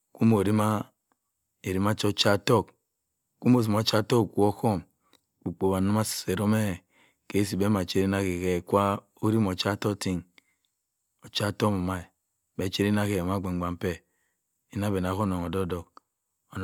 mwotima erima cha-ocha ottok. Kuma otuma ocha-ottok okwu se-osohm. ikpi-kpowa se-mma che-aden-ake-ke kwa otuma okwa-ottok. ocha ottok woya. beh jeden akeh se-agban-gban beh. Pera nna ageb onong odok-odok.